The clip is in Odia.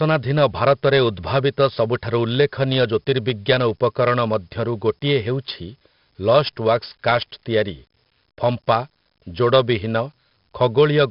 ଶାସନାଧୀନ ଭାରତରେ ଉଦ୍ଭାବିତ ସବୁଠାରୁ ଉଲ୍ଲେଖନୀୟ ଜ୍ୟୋତିର୍ବିଜ୍ଞାନ ଉପକରଣ ମଧ୍ୟରୁ ଗୋଟିଏ ହେଉଛି ଲଷ୍ଟୱାକ୍ସ କାଷ୍ଟ ତିଆରି, ଫମ୍ପା, ଯୋଡ଼ବିହୀନ, ଖଗୋଳୀୟ